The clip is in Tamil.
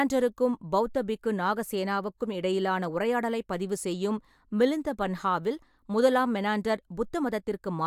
மெனாண்டருக்கும் பௌத்த பிக்கு நாகசேனவுக்கும் இடையிலான உரையாடலைப் பதிவு செய்யும் மிலிந்த பன்ஹாவில் முதலாம் மெனாண்டர் புத்தமதத்திற்கு